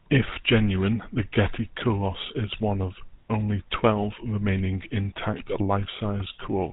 If genuine, the Getty kouros is one of only twelve remaining intact lifesize kouroi.